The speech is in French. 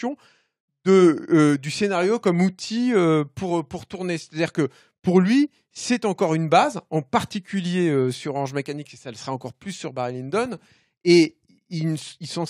de, euh, du scénario comme outil euh, pour, pour tourner. C'est-à-dire que pour lui, c'est encore une base, en particulier euh, sur Ange Mécanique, et ça le sera encore plus sur Barry Lyndon. Et il, s'en